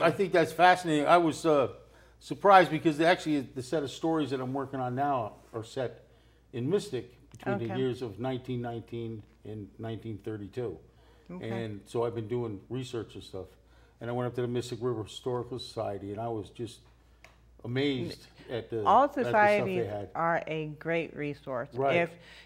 I think that's fascinating. I was uh, surprised because actually the set of stories that I'm working on now are set in Mystic between okay. the years of 1919 and 1932. Okay. And so I've been doing research and stuff. And I went up to the Mystic River Historical Society and I was just amazed at the all societies the are a great resource. Right. If